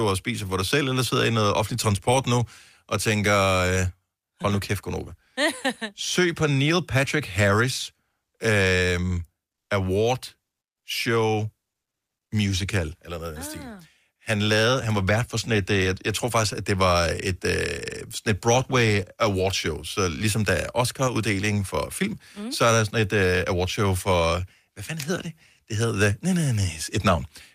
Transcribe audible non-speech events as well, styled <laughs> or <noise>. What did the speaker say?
du og spiser for dig selv, eller sidder i noget offentlig transport nu, og tænker, øh, hold nu kæft, Gunova. <laughs> Søg på Neil Patrick Harris øh, Award Show Musical, eller noget af den stil. Ah. Han, lavede, han var vært for sådan et, øh, jeg, jeg tror faktisk, at det var et, øh, sådan et Broadway award show. Så ligesom der er Oscar-uddelingen for film, mm. så er der sådan et øh, award show for hvad fanden hedder det? Det hedder The... Nej, nej, nej, et navn.